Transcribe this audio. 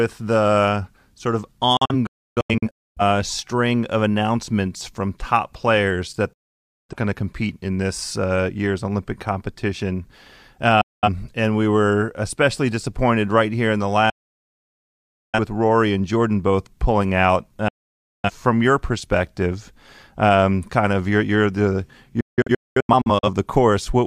with the sort of ongoing uh, string of announcements from top players that going to compete in this uh, year's Olympic competition. Um, and we were especially disappointed right here in the last with Rory and Jordan both pulling out. from your perspective, um, kind of you're you're the you're the you're the mama of the course. What,